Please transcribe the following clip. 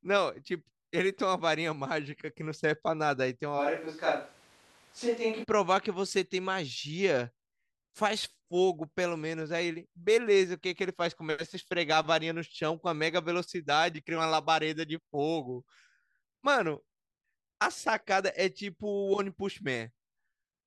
Não, tipo, ele tem uma varinha mágica que não serve pra nada. Aí tem uma hora que os caras, você tem que provar que você tem magia. Faz fogo, pelo menos. Aí ele, beleza, o que que ele faz? Começa a esfregar a varinha no chão com a mega velocidade, cria uma labareda de fogo. Mano, a sacada é tipo o One Punch Man.